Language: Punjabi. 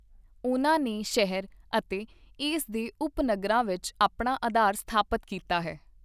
ਉਹਨਾਂ ਨੇ ਸ਼ਹਿਰ ਅਤੇ ਇਸ ਦੇ ਉਪਨਗਰਾਂ ਵਿੱਚ ਆਪਣਾ ਅਧਾਰ ਸਥਾਪਤ ਕੀਤਾ ਹੈ।